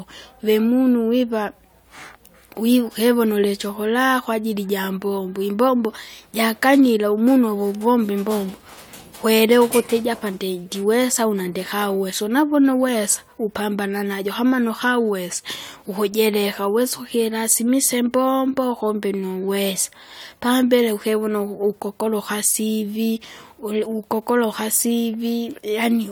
Veunu wiva, wiva ukivona ulichoraa kwajili jambombo, imbombo jakanyire. umunwa vuviomba imbombo kwelewa ukuti iji apa ndi- ndiwesa au ndikawesa. Unavuna wesa upambana najo, kama nukawese, ukujireka, wesa ukilasimise imbombo, kumbe nuwesa, pambele ukivuno ukukoloka sivi, uli- ukokoloka sivi, yaani